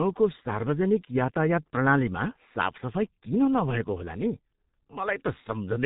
लखनऊको सार्वजनिक यातायात प्रणालीमा साफसफाइ किन नभएको होला नि? मलाई त सम्झँदै